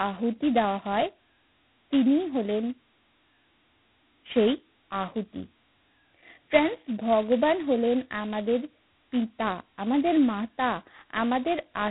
আহুতি দেওয়া হয় তিনি হলেন সেই আহুতি ফ্রেন্ডস ভগবান হলেন আমাদের পিতা আমাদের মাতা আমাদের